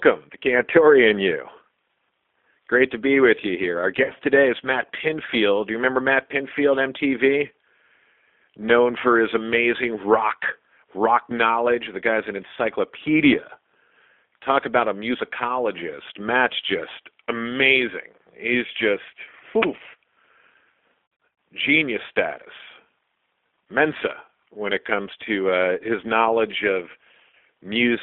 Welcome to Cantorian You. Great to be with you here. Our guest today is Matt Pinfield. Do you remember Matt Pinfield, MTV? Known for his amazing rock, rock knowledge. The guy's an encyclopedia. Talk about a musicologist. Matt's just amazing. He's just, foof, genius status. Mensa when it comes to uh, his knowledge of music